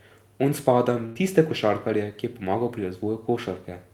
On spada med tiste košarkarje, ki je pomagal pri razvoju košarke.